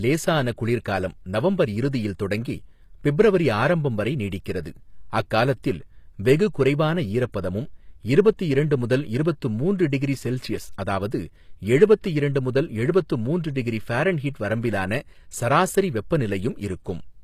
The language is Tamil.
லேசான குளிர்காலம் நவம்பர் இறுதியில் தொடங்கி பிப்ரவரி ஆரம்பம் வரை நீடிக்கிறது அக்காலத்தில் வெகு குறைவான ஈரப்பதமும் இருபத்து இரண்டு முதல் இருபத்து மூன்று டிகிரி செல்சியஸ் அதாவது எழுபத்து இரண்டு முதல் எழுபத்து மூன்று டிகிரி ஃபாரன்ஹீட் வரம்பிலான சராசரி வெப்பநிலையும் இருக்கும்.